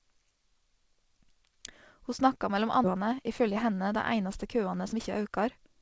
Ho snakka mellom barnehagekøane, i følgje henne dei einaste køane som ikkje aukar.